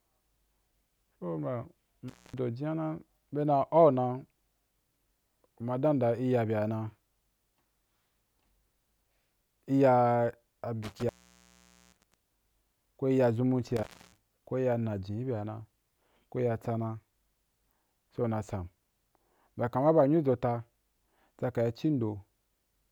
Ubya, mma do jiya na be da au na, uma dayim dan iya be ya na, iya ‘ a abiki ko iya zumunci ko iya nnajin ibe a na, ko iya tsana so na sam bya kama ba anyu zo ta tsa ka ci do,